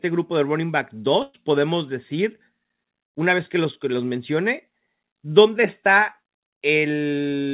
este grupo de running back 2, podemos decir, una vez que los, que los mencione, dónde está el,